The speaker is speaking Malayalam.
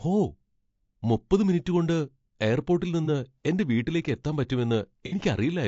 ഹോ! മുപ്പത് മിനിറ്റു കൊണ്ട് എയർപോട്ടിൽ നിന്ന് എന്റെ വീട്ടിലേക്ക് എത്താൻ പറ്റുമെന്ന് എനിക്കറിയില്ലായിരുന്നു.